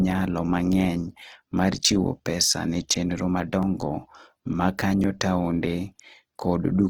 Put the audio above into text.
nyalo mangeny mar chiwo pesa ne chenro madongo makanyo taonde kod